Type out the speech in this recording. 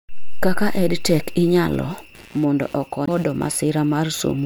kaka EdTech inyalo mondo okony kodo masira mar somo